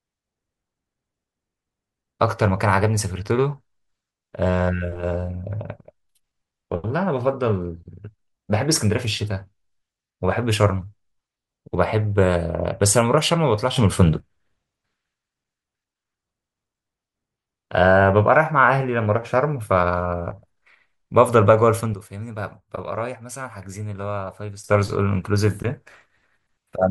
اكتر مكان عجبني سافرت له آه والله انا بفضل بحب اسكندريه في الشتاء وبحب شرم وبحب بس لما بروح شرم ما بطلعش من الفندق أه ببقى رايح مع اهلي لما اروح شرم ف بفضل بقى جوه الفندق فاهمني ببقى, ببقى رايح مثلا حاجزين اللي هو فايف ستارز اول انكلوسيف ده فانت